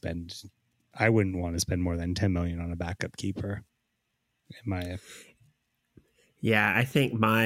spend. I wouldn't want to spend more than ten million on a backup keeper. In my yeah, I think my